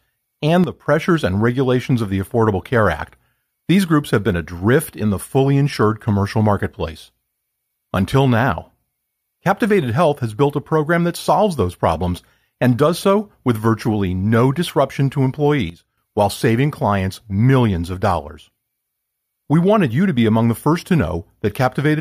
and the pressures and regulations of the Affordable Care Act, these groups have been adrift in the fully insured commercial marketplace. Until now. Captivated Health has built a program that solves those problems and does so with virtually no disruption to employees while saving clients millions of dollars. We wanted you to be among the first to know that Captivated